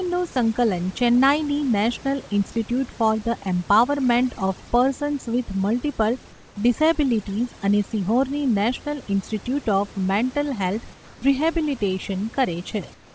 સંકલન ચેન્નાઈની national institute for the empowerment of persons with multiple disabilities અને સીહોરની national institute of mental health rehabilitation કરે છે.